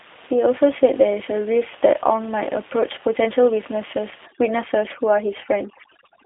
he also said there is A risk that Ong might approach potential witnesses who are his friends